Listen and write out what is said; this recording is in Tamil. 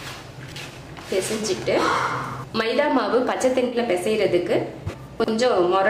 பிசைஞ்சிட்டு மைதா மாவு பச்சை தண்ணியில் பிசைகிறதுக்கு கொஞ்சம்